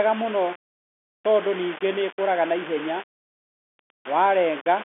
mũno tondũ ningĩ nĩ ĩkũraga naiheya, warenga,